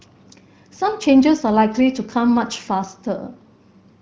some changes are likely to come much faster